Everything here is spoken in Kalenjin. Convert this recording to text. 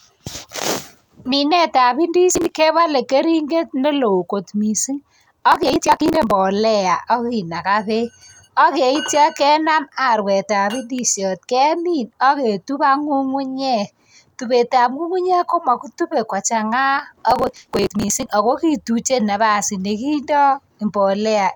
Minet ap ndisinik kebale keringet neloo kot miising' akeitcha kende mbolea akinaga peek akeitcha kenam arwet ap ndisiot kemin aketub ak ng'ung'unyek. Tubet ap ng'ung'unyek komakitube kochang'a akot koet miising' akokituche nafasi nekindoi mbolea